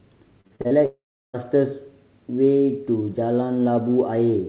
select fastest way to Jalan Labu Ayer